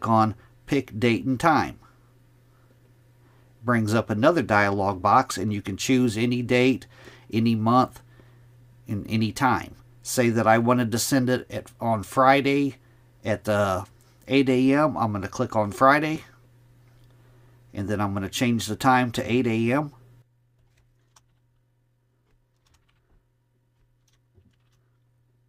on Pick Date and Time. Brings up another dialog box, and you can choose any date, any month, and any time. Say that I wanted to send it at, on Friday, at the uh, 8 a.m. I'm going to click on Friday. And then I'm going to change the time to 8 a.m.